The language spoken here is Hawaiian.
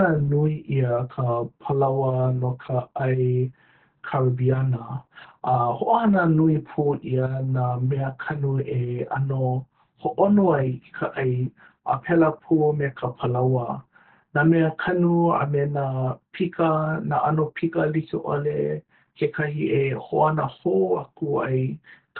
nui ʻia ka palaoa no ka ʻai karebiana a hoʻohana nui pū ʻia nā mea kanu e ʻano hoʻōno ai i ka ʻai a pēlā pū me ka palaoa nā mea kanu a me nā pika nā ʻano pika like ʻole kekahi e hoʻōno hou aku ai